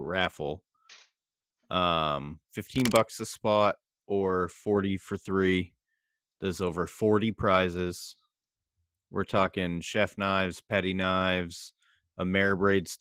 Raffle. Um, fifteen bucks a spot or forty for three. There's over forty prizes. We're talking chef knives, petty knives, AmeriBrade's